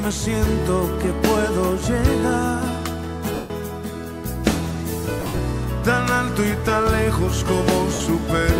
me siento que puedo llegar tan alto y tan lejos como super